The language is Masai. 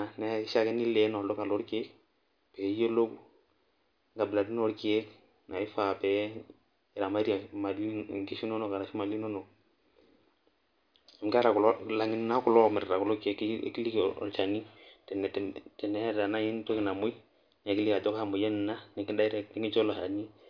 na kishaa ake nileen olduka lorkeek, piyiolou inkabilaritin orkeek naifaa pee iramatie imali inonok, inkishu inonok arashu imali inonok. Amu keeta ilang'eni naa kulo omirta kulo keek ekiliki olchani teneeta nai entoki namoi, nekiliki ajo kaa moyian ina, nikincho ilo shani